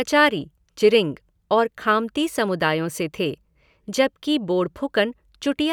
कचारी, चिरिंग और खामती समुदायों से थे, जबकि बोड़फुकन चुटिया